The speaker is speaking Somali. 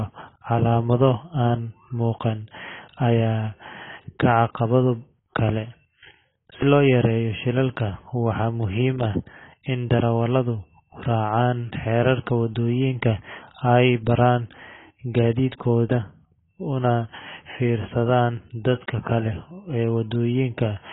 calaamado aan muuqan ayaa ah caqabado kale. Si loo yareeyo shilalka, waxaa muhiim ah in darawalladu raacaan xeerarka waddooyinka, ay baaraan gaadiidkooda, una fiirsadaan dadka kale ee waddooyinka